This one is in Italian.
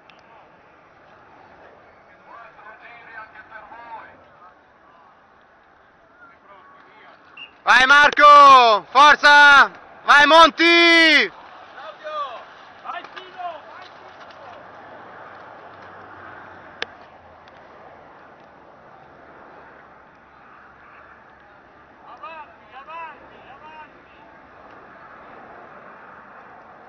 Vai Marco! Forza! Vai Monti!